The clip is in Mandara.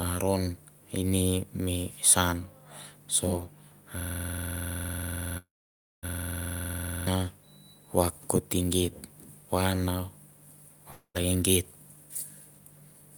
Aron ini mi saun na vakoiti geit va na vakalaia geit.